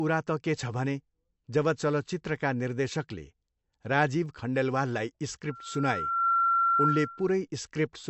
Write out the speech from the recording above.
कुरा त के छ भने. जब चलचित्रका निर्देशकले राजीव खण्डेलवाललाई स्क्रिप्ट सुनाए, उनले पुरै स्क्रिप्ट